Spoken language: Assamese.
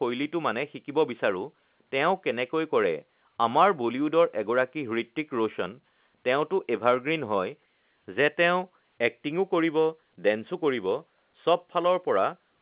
শৈলীটো মানে শিকিব বিচাৰোঁ তেওঁ কেনেকৈ কৰে আমাৰ বলীউডৰ এগৰাকী হৃত্বিক ৰ'শ্বন তেওঁটো এভাৰগ্ৰীণ হয় যে তেওঁ এক্টিঙো কৰিব, ডেঞ্চো কৰিব, সব ফালৰ পৰা